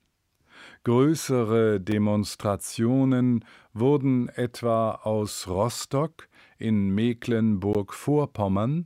Größere Demonstrationen wurden etwa aus Rostock in Mecklenburg-Vorpommern